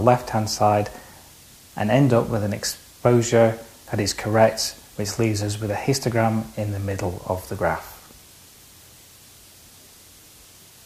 left hand side and end up with an exposure that is correct, which leaves us with a histogram in the middle of the graph.